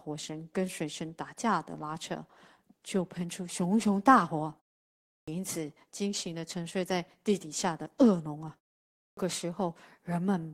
火神跟水神打架的拉扯，就喷出熊熊大火，因此惊醒了沉睡在地底下的恶龙啊！个时候，人们